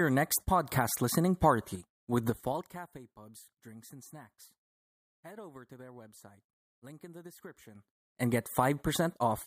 your next podcast listening party with Default Cafe Pub's drinks and snacks. Head over to their website, link in the description, and get 5% off